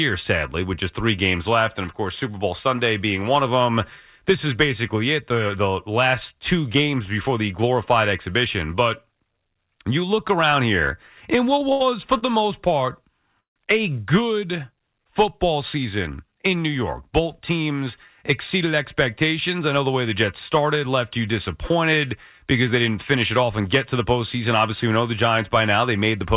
year, sadly, with just three games left. And of course, Super Bowl Sunday being one of them. This is basically it, the, the last two games before the glorified exhibition. But you look around here in what was, for the most part, a good football season in New York. Both teams exceeded expectations. I know the way the Jets started left you disappointed because they didn't finish it off and get to the postseason. Obviously, we know the Giants by now. They made the